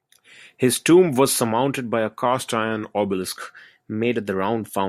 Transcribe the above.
His tomb was surmounted by a cast iron obelisk made at the Round